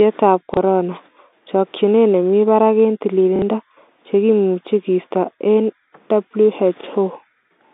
ab Corona:Chokyinet nemi barak eng tililido ,chekimuch kosto enge WHO